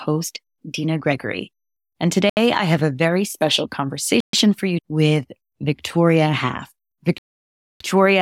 host, Dina Gregory. And today I have a very special conversation for you with Victoria Haf. Victoria